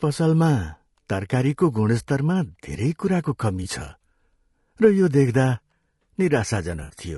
पसलमा तरकारीको गुणस्तरमा धेरै कुराको कमी छ र यो देख्दा निराशाजनक थियो।